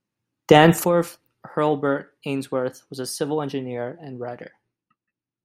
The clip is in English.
Danforth Hurlburt Ainsworth was a civil engineer and writer.